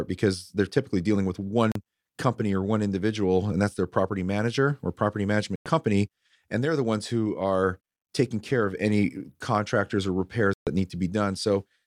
because they're typically dealing with one company or one individual, and that's their property manager or property management company. And they're the ones who are taking care of any contractors or repairs that need to be done. So